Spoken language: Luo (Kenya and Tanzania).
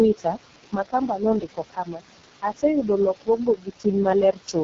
Twitter, Makamba nondiko kama: "Aseyudo lokruokgo gi chuny maler chuth.